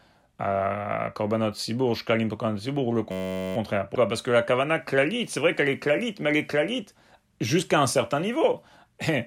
à Korbanot Sibour, Shkalim Korbanot Sibour, ou le contraire. Pourquoi Parce que la Kavana Klalit, c'est vrai qu'elle est Klalit, mais elle est Klalit jusqu'à un certain niveau.